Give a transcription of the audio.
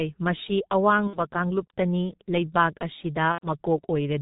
ꯑꯣꯏ, ꯃꯁꯤ ꯑꯋꯥꯡꯕ ꯀꯥꯡꯂꯨꯞꯇꯅꯤ, ꯂꯩꯕꯥꯛ ꯑꯁꯤꯗ ꯃꯀꯣꯛ ꯑꯣꯏꯔꯗꯨꯅ꯫